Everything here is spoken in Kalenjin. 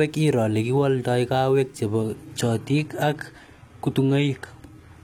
iroo lekiwaldai kaweek chebo chotiik ak kutung'aik